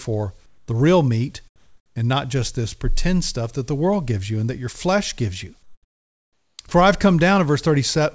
for the real meat and not just this pretend stuff that the world gives you and that your flesh gives you. For I've come down in verse